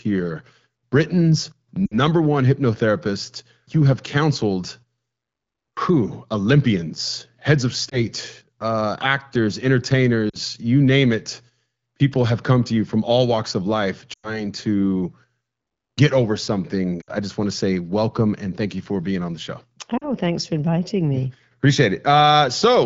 Peer, Britain's number one hypnotherapist. You have counseled who? Olympians, heads of state, uh, actors, entertainers, you name it. People have come to you from all walks of life trying to get over something. I just want to say welcome and thank you for being on the show. Oh, thanks for inviting me. Appreciate it. Uh, so